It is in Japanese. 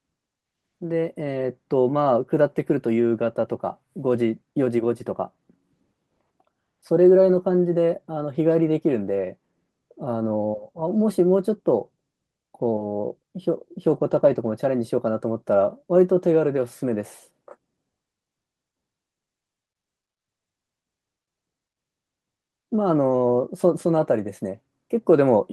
で、えーっと、まあ、下ってくると夕方とか、5時、4時、5時とか、それぐらいの感じで、あの、日帰りできるんで、あの、あもしもうちょっと、こう、ひょ標高高いところもチャレンジしようかなと思ったら、割と手軽でおすすめです。まあ、あの、そ、そのあたりですね。結構でも